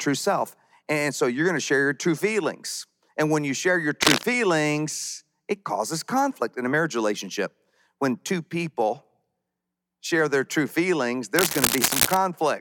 true self. And so you're going to share your true feelings. And when you share your true feelings, it causes conflict in a marriage relationship. When two people share their true feelings, there's going to be some conflict.